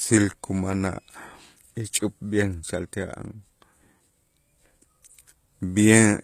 yutzil kuman a' ixch'up bien bien